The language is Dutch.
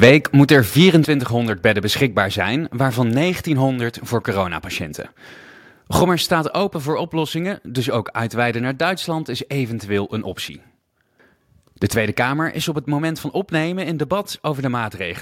week moeten er 2400 bedden beschikbaar zijn, waarvan 1900 voor coronapatiënten. Gommers staat open voor oplossingen, dus ook uitweiden naar Duitsland is eventueel een optie. De Tweede Kamer is op het moment van opnemen in debat over de maatregelen